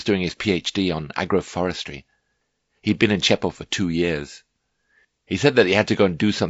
doing his PhD on agroforestry. He'd been in Chepo for two years. He said that he had to go and do something